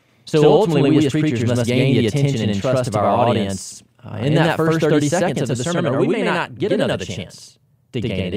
So ultimately, we as preachers must gain the attention and trust of our audience uh, in that first 30 seconds of the sermon, or we may not get another chance to gain it.